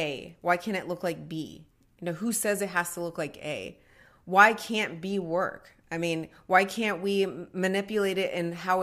A? Why can't it look like B? You know, who says it has to look like A? Why can't B work? I mean, why can't we manipulate it and how